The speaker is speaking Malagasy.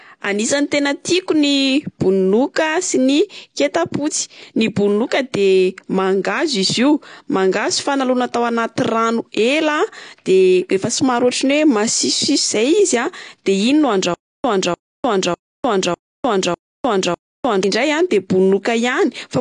Anisan'ny tena tiako ny bononoka sy ny ketapotsy. Ny bononoka de mangahazo izy io, mangahazo fa nalona tao anaty rano ela a de efa somary otrany oe masisosiso izay izy a de iny no andrahoana indray a de bononoka iany fa